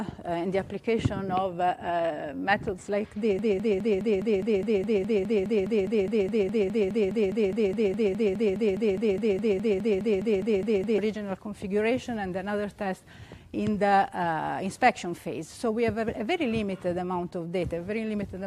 uh, in the application of uh, uh, methods like this original configuration and another test in the uh, inspection phase. So we have a, a, very limited amount of data, a very limited